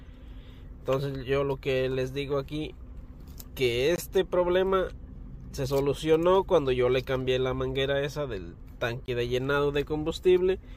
entonces yo lo que les digo aquí que este problema se solucionó cuando yo le cambié la manguera esa del tanque de llenado de combustible